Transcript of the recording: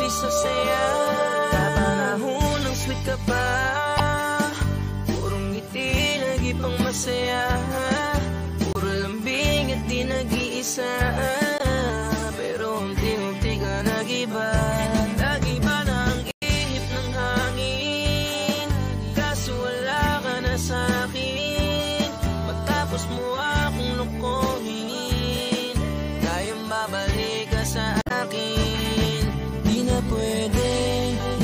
pang masaya Puro lambing at di nag-iisa